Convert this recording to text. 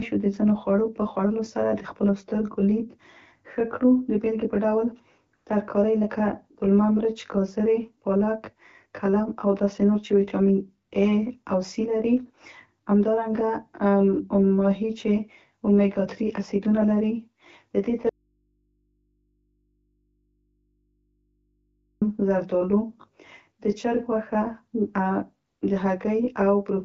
شو د ځینو خوړو په خوړلو سره د خپلو سترګو لید ښه کړو. د بیلګې په ډول ترکارۍ لکه دولمه مرچ، ګازرې، پالک، کلم او داسې نور چې ویتامین اې او سي لري. همدارنګه ماهي چې امیګا تري اسیدونه لري. او زردالو، د چرګ غوښه د دې ترڅنګ ژیړ رنګه هګۍ او